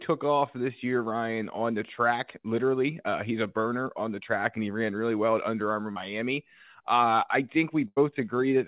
took off this year, Ryan, on the track. Literally, uh, he's a burner on the track, and he ran really well at Under Armour Miami. Uh, I think we both agree that